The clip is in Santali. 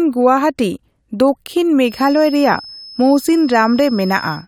ᱜᱩᱦᱟᱴᱤ ᱫᱚᱠᱠᱷᱤᱱ ᱢᱮᱜᱷᱟᱞᱚᱭ ᱨᱮᱭᱟᱜ ᱢᱳᱥᱤᱱᱨᱟᱢ ᱨᱮ ᱢᱮᱱᱟᱜᱼᱟ ᱾